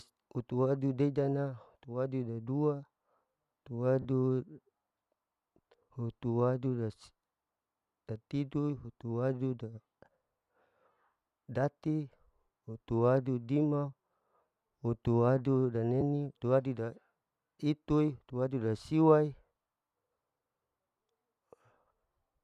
das-hutu wadu deidana, hutu wadu dei dua, hutu wadu, hutu wadu da-dati, hutu wadu dima, hutu wadu daneni, hutu wadu da-itui, hutu wadu dasiwai,